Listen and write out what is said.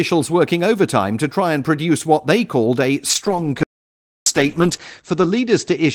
officials working overtime to try and produce what they called a strong statement for the leaders to